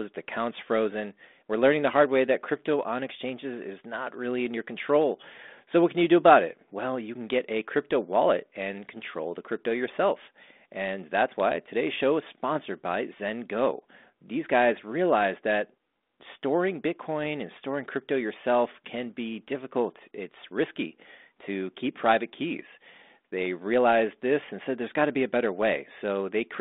accounts frozen. We're learning the hard way that crypto on exchanges is not really in your control. So, what can you do about it? Well, you can get a crypto wallet and control the crypto yourself. And that's why today's show is sponsored by ZenGo. These guys realize that storing Bitcoin and storing crypto yourself can be difficult, it's risky to keep private keys. They realized this and said there's got to be a better way. So they